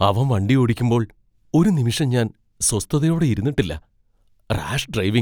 അവൻ വണ്ടിയോടിക്കുമ്പോൾ ഒരു നിമിഷം ഞാൻ സ്വസ്ഥതയോടെ ഇരുന്നിട്ടില്ല. Rash driving!